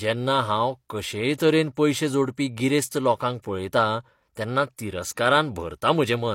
जेन्ना हांव कशेय तरेन पयशे जोडपी गिरेस्त लोकांक पळयतां तेन्ना तिरस्कारान भरता म्हजें मन.